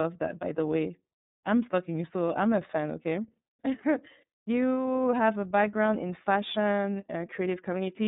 love that, by the way. I'm stalking you, so I'm a fan. Okay. you have a background in fashion and creative community.